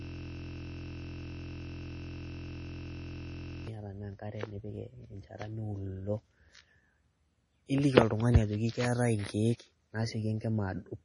eniko ata enenkare nipik enchata miulo, iliki oltung'ani ajoki keetae inkeek naseki enkima adup,